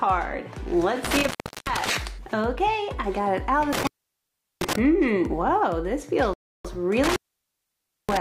hard. Let's that. Okay, I got it out of hmm, whoa, this feels really